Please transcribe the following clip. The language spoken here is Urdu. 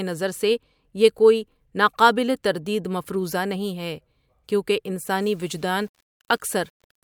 نظر سے یہ کوئی ناقابل تردید مفروضہ نہیں ہے، کیونکہ انسانی وجدان اکثر